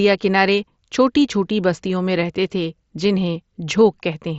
دریا کنارے چھوٹی چھوٹی بستیوں میں رہتے تھے جنہیں جھوک کہتے